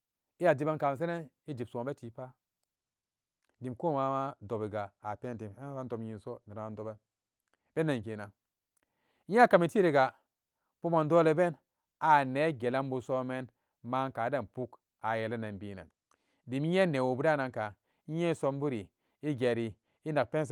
eya jiban ka masenen. Ejib son beti paan dim ko ma'ama dobiga a pendim madobnyin so nedonan doban penden kenan inye akami tii riga pokman doleben ane gelanbu somen maa kaden puk a yelanan biinan dim innye newobudananka iniye insombun egeri enak pen